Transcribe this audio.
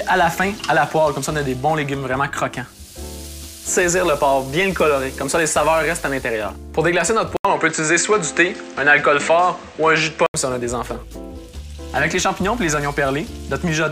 à la fin, à la poêle, comme ça, on a des bons légumes vraiment croquants saisir le porc, bien le colorer. Comme ça, les saveurs restent à l'intérieur. Pour déglacer notre poêle, on peut utiliser soit du thé, un alcool fort ou un jus de pomme si on a des enfants. Avec les champignons et les oignons perlés, notre mijoté